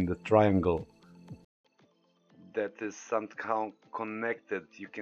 the triangle that is somehow connected. You can